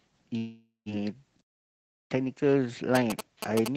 technical line I need to